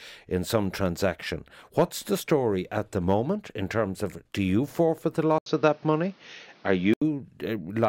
in some transaction. What's the story at the moment in terms of do you forfeit the loss of that money? Are you uh,